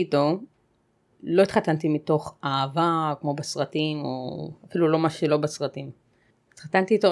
איתו, לא התחתנתי מתוך אהבה כמו בסרטים, או אפילו לא מה שלא בסרטים. התחתנתי איתו